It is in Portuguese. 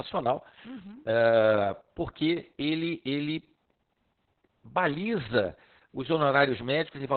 Nacional, uhum. uh, porque ele, ele baliza os honorários médicos em